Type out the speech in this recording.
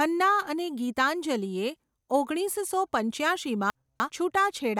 ખન્ના અને ગીતાંજલિએ ઓગણીસસો પંચ્યાશીમાં છૂટાછેડા